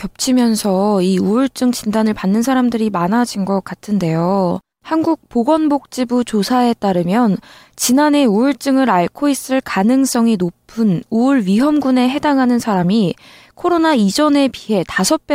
겹치면서 이 우울증 진단을 받는 사람들이 많아진 것 같은데요. 한국보건복지부 조사에 따르면 지난해 우울증을 앓고 있을 가능성이 높은 우울 위험군에 해당하는 사람이 코로나 이전에 비해 다섯